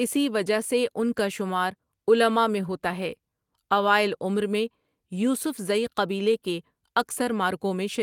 اسی وجہ سے ان کا شمار علما میں ہوتا ہے اوائل عمر میں یوسف زئی قبیلے کے اکثر معرکوں میں